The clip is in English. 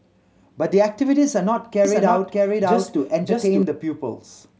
but the activities are not carried out just to entertain the pupils